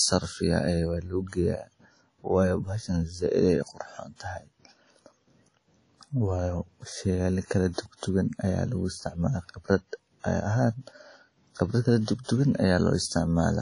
masiibo u baahan feejignaan, wada